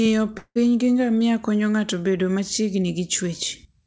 Ng'iyo gi ngamia konyo ng'ato bedo machiegni gi chwech.